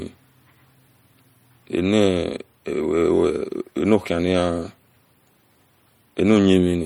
ohin auyim ini